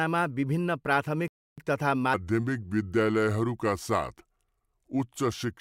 विभिन्न प्राथमिक तथा माध्यमिक विद्यालयहरूका साथ उच्च शिक्षा